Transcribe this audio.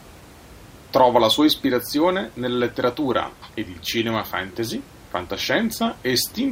Trova la sua ispirazione nella letteratura ed il cinema fantasy, fantascienza e